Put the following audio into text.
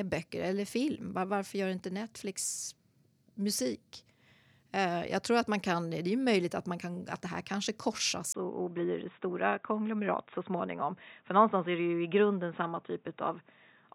böcker eller film. Varför gör inte Netflix musik? Eh, jag tror att man kan, det är möjligt att, man kan, att det här kanske korsas och, och blir stora konglomerat så småningom. För någonstans är det ju i grunden samma typ av,